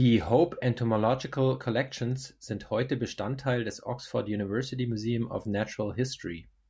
Die „Hope Entomological Collections“ sind heute Bestandteil des Oxford University Museum of Natural History.